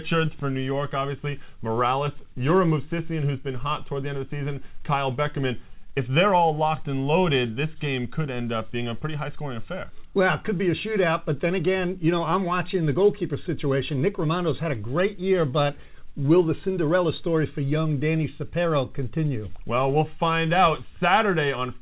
Richards for New York, obviously, Morales, Yura Movsisyan, who's been hot toward the end of the season, Kyle Beckerman if they're all locked and loaded, this game could end up being a pretty high scoring affair. Well, it could be a shootout, but then again, you know, I'm watching the goalkeeper situation. Nick Rimando's had a great year, but will the Cinderella story for young Danny Cepero continue? Well, we'll find out Saturday on